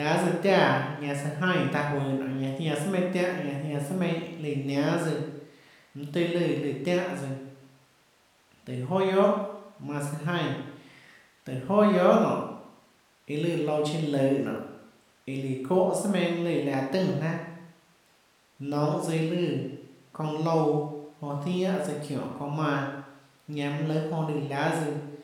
Láâ tsøã tiáã ñanã søã jaínã taã juøå nonê ñanã zianã sùà meinâ tiánhã ñanã zianã sùà meinhâ lùã niánâ tsøã mønâ tøâ lùã lùã tiánhã tsøã tùhå joà guiohà manã sùã jaínã tùhå joà guiohà nonê iã lùã louã siã løhå nonê iã líã çóhã sùà meinhâ mønâ lùã laã tùnã jnanà nonuhå tsøã lùã çounã louã jonã ziáhã tsøã çiónhå çounã manã ñanã mønâ lùâ jonã lùã liáâ tsøã